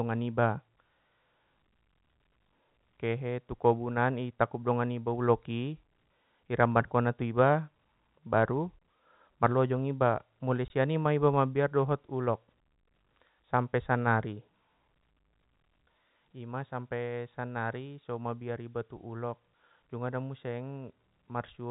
donga niba, kehe tu kobunan i takkup dongan niba ulok i, irabbankon na tu iba baru marlojong iba mule sia i ma iba mabiar dohot ulok, sampai sannari, ima sampe sannari so mabiar iba tu ulok, dungada muse marsuo